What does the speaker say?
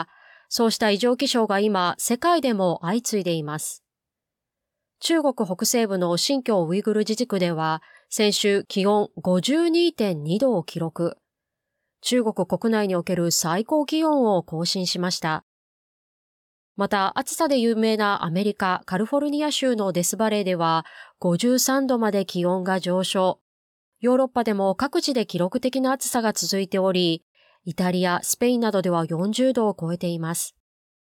そうした異常気象が今世界でも相次いでいます。中国北西部の新疆ウイグル自治区では先週気温52.2度を記録。中国国内における最高気温を更新しました。また、暑さで有名なアメリカ・カルフォルニア州のデスバレーでは、53度まで気温が上昇。ヨーロッパでも各地で記録的な暑さが続いており、イタリア、スペインなどでは40度を超えています。